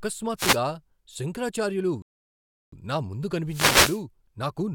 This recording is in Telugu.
అకస్మాత్తుగా శంకరాచార్యులు నా ముందు కనిపించినప్పుడు నాకు